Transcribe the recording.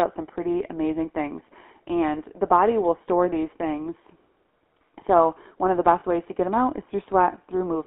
out some pretty amazing things, and the body will store these things. So, one of the best ways to get them out is through sweat, through